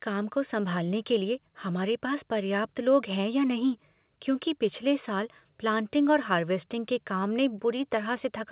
काम को संभालने के लिए हमारे पास पर्याप्त लोग हैं या नहीं, क्योंकि पिछले साल प्लांटिंग और हार्वेस्टिंग के काम ने बुरी तरह से थका